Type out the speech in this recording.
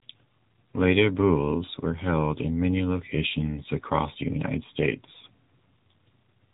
Later Boules were held in many locations across the United States.